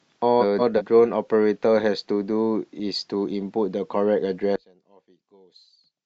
all the drone operator has to do is to input the correct address and off it goes